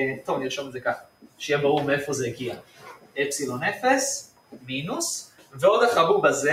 טוב, אני ארשום את זה ככה, שיהיה ברור מאיפה זה הגיע. אפסילון 0, מינוס, ועוד החבוב הזה.